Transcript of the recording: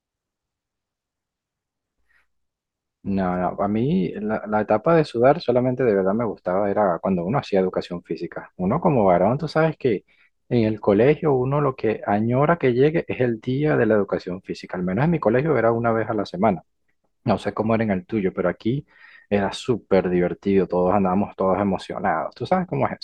No, no, a mí la, la etapa de sudar solamente de verdad me gustaba, era cuando uno hacía educación física. Uno como varón, tú sabes que en el colegio uno lo que añora que llegue es el día de la educación física. Al menos en mi colegio era una vez a la semana. No sé cómo era en el tuyo, pero aquí era súper divertido, todos andábamos todos emocionados. ¿Tú sabes cómo es